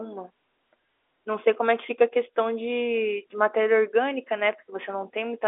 uma. Não sei como é que fica a questão de, de matéria orgânica, né? Porque você não tem muita